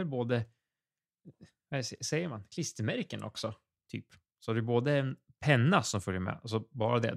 både, eh, vad säger man, klistermärken också, typ. Så det är både en penna som följer med. Alltså bara det,